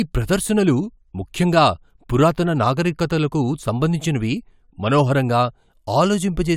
ప్రదర్శనలు, ముఖ్యంగా పురాతన నాగరికతలకు సంబంధించినవి, మనోహరంగా, ఆలోచింపజేసేవిగా